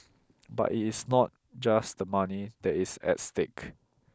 but it is not just the money that is at stake